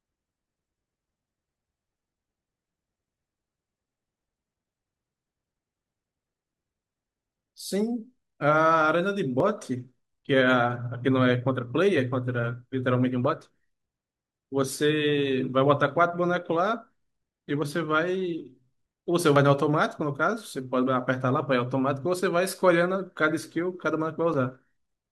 Sim, a arena de bot, que é a, a que não é contra play, é contra literalmente um bot, você vai botar quatro bonecos lá E você vai. ou Você vai no automático, no caso, você pode apertar lá para ir automático, ou você vai escolhendo cada skill, cada mana que vai usar.